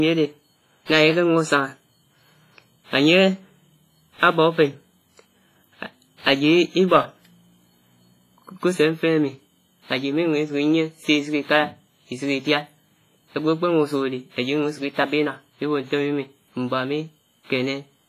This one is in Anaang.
ánye ábó ufén áyid ibó, k'usén mfin àmi àyid iminyung isuk inié sé isuk ikárà isin idiá ágnó ákpénung ásuk ádi áyid inyung isuk itákpá inó ibó ntó mmi mi numg bó mi kéné